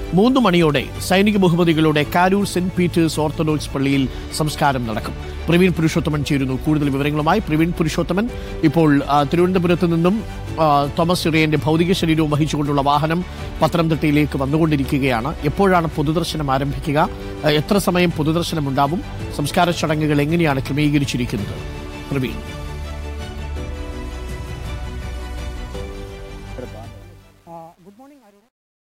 മൂന്ന് മണിയോടെ സൈനിക ബഹുമതികളോടെ കാരൂർ സെന്റ് പീറ്റേഴ്സ് ഓർത്തഡോക്സ് പള്ളിയിൽ സംസ്കാരം നടക്കും പ്രവീൺ പുരുഷോത്തമൻ ചേരുന്നു കൂടുതൽ വിവരങ്ങളുമായി പ്രവീൺ പുരുഷോത്തമൻ ഇപ്പോൾ തിരുവനന്തപുരത്ത് നിന്നും തോമസ് ചെറിയൻ്റെ ഭൗതിക ശരീരവും വഹിച്ചുകൊണ്ടുള്ള വാഹനം പത്തനംതിട്ടയിലേക്ക് വന്നുകൊണ്ടിരിക്കുകയാണ് എപ്പോഴാണ് പൊതുദർശനം ആരംഭിക്കുക എത്ര സമയം പൊതുദർശനമുണ്ടാവും സംസ്കാര ചടങ്ങുകൾ എങ്ങനെയാണ് ക്രമീകരിച്ചിരിക്കുന്നത് പ്രവീൺ ഗുഡ് മോർണിംഗ് അരുൺ